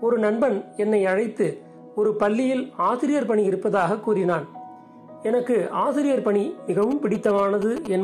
ஒரு நண்பன் என்னை அழைத்து ஒரு பள்ளியில் ஆசிரியர் பணி இருப்பதாக கூறினான் எனக்கு ஆசிரியர் பணி மிகவும் பிடித்தமானது